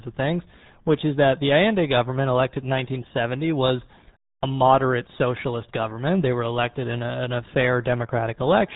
of things, which is that the Allende government elected in 1970 was a moderate socialist government. They were elected in a, in a fair democratic election